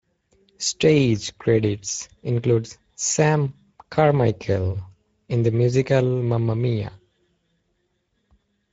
Stage credits include Sam Carmichael in the musical Mamma Mia!